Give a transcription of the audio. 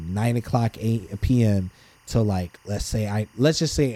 nine o'clock eight p.m. to like let's say I let's just say